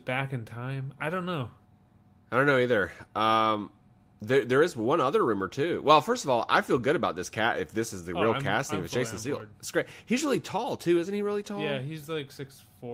back in time. I don't know. I don't know either. Um, there, there is one other rumor too. Well, first of all, I feel good about this cat. If this is the oh, real I'm, casting I'm with Jason Segel, it's great. He's really tall too, isn't he? Really tall. Yeah, he's like six